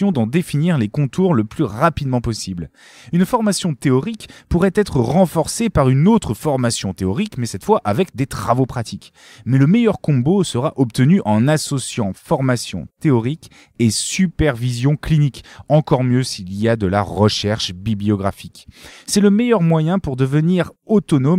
d'en définir les contours le plus rapidement possible. Une formation théorique pourrait être renforcée par une autre formation théorique, mais cette fois avec des travaux pratiques. Mais le meilleur combo sera obtenu en associant formation théorique et supervision clinique, encore mieux s'il y a de la recherche bibliographique. C'est le meilleur moyen pour devenir autonome